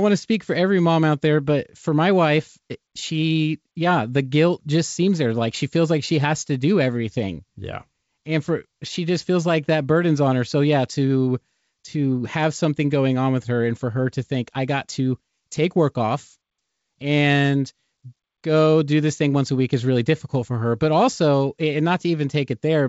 want to speak for every mom out there, but for my wife, she yeah, the guilt just seems there. Like she feels like she has to do everything. Yeah. And for she just feels like that burden's on her. So yeah, to to have something going on with her and for her to think I got to take work off and go do this thing once a week is really difficult for her. But also, and not to even take it there,